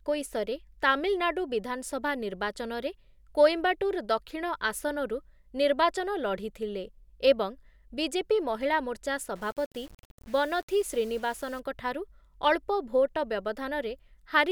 ଏକୋଇଶ ରେ ତାମିଲନାଡ଼ୁ ବିଧାନସଭା ନିର୍ବାଚନରେ କୋଏମ୍ବାଟୁର ଦକ୍ଷିଣ ଆସନରୁ ନିର୍ବାଚନ ଲଢ଼ିଥିଲେ ଏବଂ ବିଜେପି ମହିଳା ମୋର୍ଚ୍ଚା ସଭାପତି ବନଥି ଶ୍ରୀନିବାସନଙ୍କ ଠାରୁ ଅଳ୍ପ ଭୋଟ ବ୍ୟବଧାନରେ